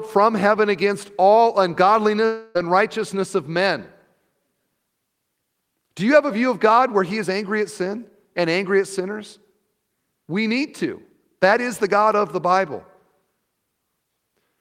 from heaven against all ungodliness unrighteousness of men. Do you have a view of God where he is angry at sin and angry at sinners? We need to. That is the God of the Bible.